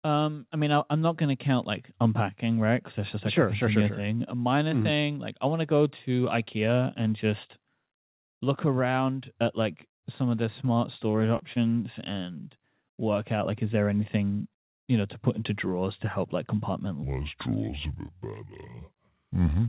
Um, I mean, I, am not going to count like unpacking, right? Because that's just like sure, a sure, sure, sure, thing. A minor mm-hmm. thing, like I want to go to IKEA and just look around at like some of the smart storage options and work out like is there anything you know to put into drawers to help like compartmentalize drawers a bit better. Mm-hmm, mm-hmm.